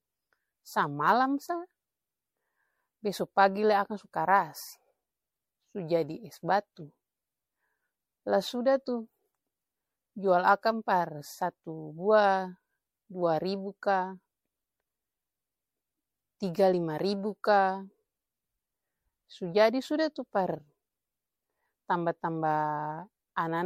samalam sa, beso pagi lai akang su karas, sujadi es batu. Lah sudah tuh jual akang par satu buah dua ribu ka, tiga lima ribu ka, su jadi sudah tuh par tamba-tamba ana-ana